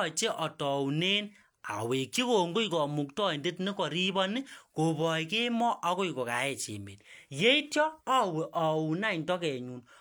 otounen awekyi kongoi kamuktaindet ne koribon ii kopoch kemoo akoi kokaech emet yeityo awee aun any togenyun